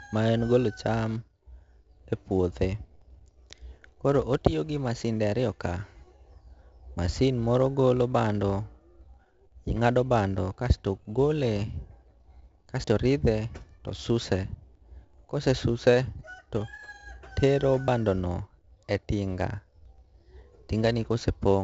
ma en golo cham e puothe. Koro otiyo gi masinde ariyo ka, masin moro golo bando, gi ng'ado bando kasto gole kasto ridhe to suse. Kose suse to tero bando no e tinga, tingani kose pong'